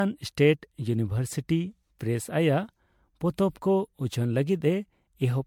state University Press ᱟᱭᱟᱜ ᱯᱚᱛᱚᱵ ᱠᱚ ᱩᱪᱷᱟᱹᱱ ᱞᱟᱹᱜᱤᱫ ᱮ ᱮᱦᱚᱵ